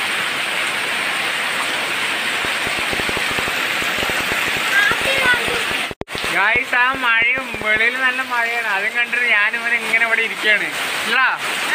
guys ആ മഴയും വെളിയിൽ നല്ല മഴയാണ് അതും കണ്ടിട്ട് ഞാനും ഇങ്ങനെ ഇവിടെ ഇരിക്കുകയാണ് അല്ല